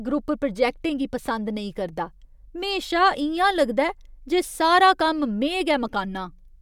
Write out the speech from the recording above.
Group प्रोजैक्टें गी पसंद नेईं करदा, म्हेशा इ'यां लगदा ऐ जे सारा कम्म में गै मकान्नां।